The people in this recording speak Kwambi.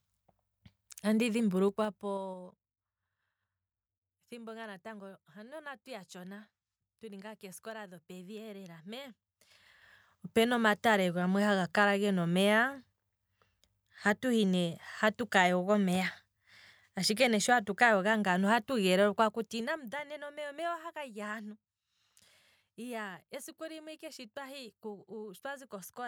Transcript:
andi dhimbulukwa po, ethimbo ngaa natango aanona tuya tshona, tuli ngaa keesikola dhopevi elela mpee, opena omatale gamwe haga kala gena omeya, ohatu hi ne tuka yoge, ashike ne sho hatu ka yoga ngano ohatu geelwa kutya inamu dhanena omeya ohaga lyaantu, esiku limwe twazi kosikola